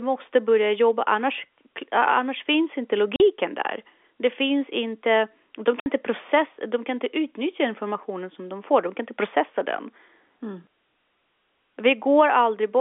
måste börja jobba, annars, annars finns inte logiken där. Det finns inte, de kan inte process, de kan inte utnyttja informationen som de får, de kan inte processa den. Mm. Vi går aldrig